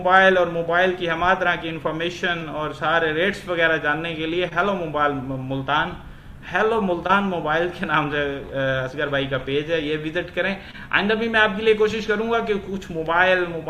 mobile और mobile की हमारा तरह की इन्फॉर्मेशन और सारे रेट्स वगैरह जानने के लिए hello mobile Multan hello Multan mobile के नाम से असगर भाई का पेज है ये विजिट करें आइंदा भी मैं आपके लिए कोशिश करूंगा कि कुछ मोबाइल मोबाइल